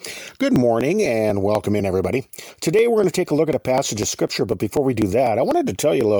Good morning and welcome in, everybody. Today we're going to take a look at a passage of Scripture, but before we do that, I wanted to tell you a little